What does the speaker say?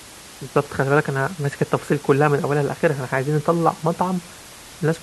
بالظبط خلي بالك انا ماسك التفاصيل كلها من اولها لاخرها احنا عايزين نطلع مطعم الناس